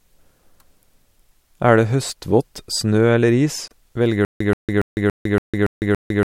Er det høstvått, snø eller is, velger